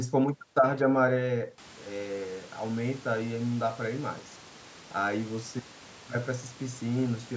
se for muito tarde, a maré é, aumenta aí não dá para ir mais. Aí você vai para essas piscinas, tira